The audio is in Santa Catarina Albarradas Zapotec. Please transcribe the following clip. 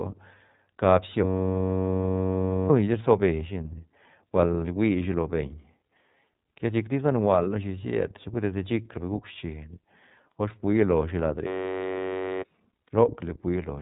ca bsione nuili rsube shine bal huishi lo beñ lla chic tisa gualashi siet shi hui desde chic guc schine osh fuia loshi lad re roc li fuia loshi